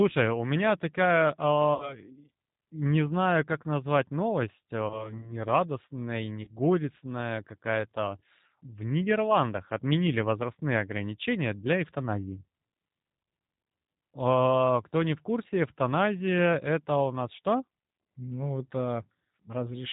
Слушай, у меня такая, э, не знаю, как назвать новость, э, не радостная и не горестная какая-то. В Нидерландах отменили возрастные ограничения для эвтаназии. А, кто не в курсе, эвтаназия это у нас что? Ну, это